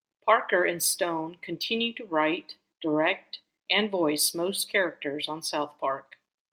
Parker and Stone continue to write, direct, and voice most characters on "South Park".